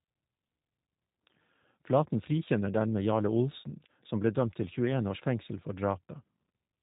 Flaten frikjenner dermed Jarle Olsen, som ble dømt til 21 års fengsel for drapet.